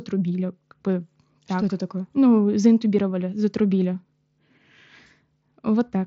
затрубили, как бы так. Что это такое? Ну, заинтубировали, затрубили. Вот так